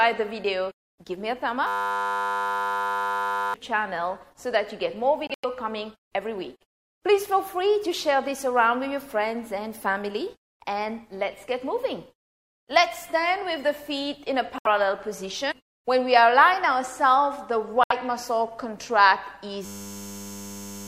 the video, give me a thumb up channel so that you get more video coming every week. Please feel free to share this around with your friends and family and let's get moving. Let's stand with the feet in a parallel position. When we align ourselves, the right muscle contract easily.